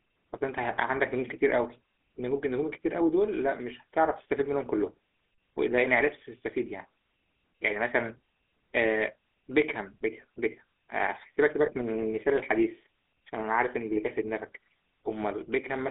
بس انت ه- عندك نجوم كتير قوي نجوم نجوم كتير قوي دول لا مش هتعرف تستفيد منهم كلهم وده ان عرفت تستفيد يعني يعني مثلا آه بيكهام بيكهام بيكهام آه سيبك سيبك من المثال الحديث عشان انا عارف ان اللي كان في دماغك امال بيكهام